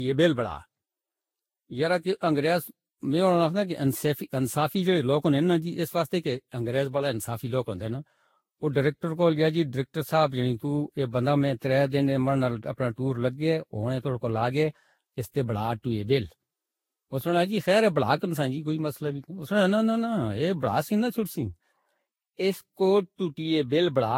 بیل بڑا یار۔ انگریز میں انصافی دے انگریز۔ او ڈائریکٹر کال کیا جی ڈائریکٹر صاحب، اے بندہ میں اپنا ٹور لگ گئے، اونے کو لگے اِس سے بڑا تو اے بل؟ اچھا جی بل بڑھا